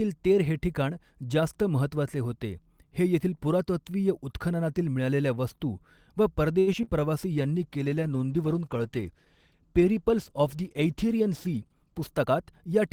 तेर हे ठिकाण जास्त महत्त्वाचे होते हे येथील पुरातत्त्वीय उत्खननातील मिळालेल्या वस्तू व परदेशी प्रवासी यांनी केलेल्या नोंदी वरून कळते Periplus of the Erythraean Sea पुस्तकात या